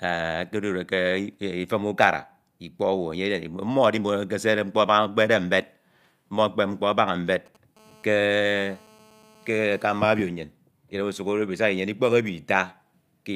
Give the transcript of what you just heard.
itie ke ifum ukara ikpo owu. mmo edi mme mkpo abaña ekpede mbed. mmo ekpep mkpo abaña mbed. mme ekpep mkpo abaña mbed ke. ke abanba obio nnyin. ke usukhọde siak hyene ikpedhe ukara ita ke